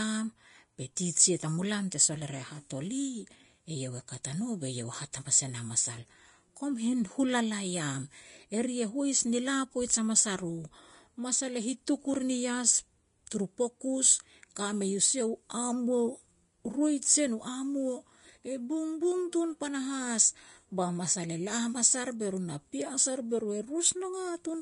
be teacher tamulam te sol e re Hatoli, eiau e kat a no be iau hat hamanas e na masal, "Kom hin hulala iam, eri e hois ne la poij hamas a ro." Masal e hituk u rin ias turu pukus, ka mei u sia u amua u roi jen u amua, e bungbung tun panahas. Ba masal e la hamas a ar be ru na pias er, be ru e rus noga tun